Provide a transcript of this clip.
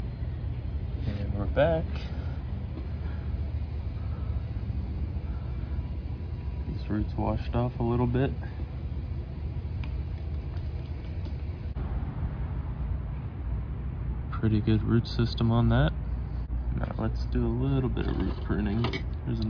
And we're back. These roots washed off a little bit. Pretty good root system on that. Now let's do a little bit of root pruning. There's